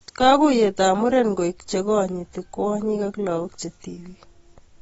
Kakuiyetab muren koek chekonyitinyi kwonyik ak lagok che tibik